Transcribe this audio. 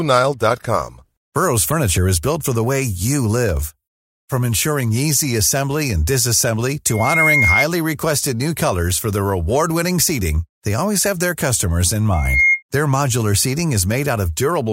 Bluenile.com. Burrow's furniture is built for the way you live. From ensuring easy assembly and disassembly to honoring highly requested new colors for their award winning seating, they always have their customers in mind. Their modular seating is made out of durable